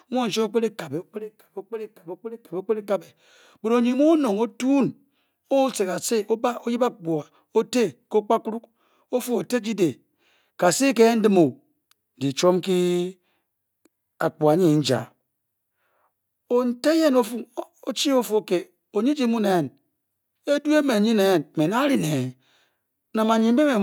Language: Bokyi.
ochi oprele tuiba but oiye ye mu onorg otun orte kase ofu oteje le ha se nke nke oyep ba peny epia ote yen ofu oyeji ninonen edu emen nye nen menda lener mbala